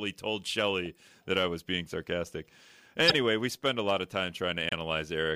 told Shelly that I was being sarcastic. Anyway, we spend a lot of time trying to analyze Eric,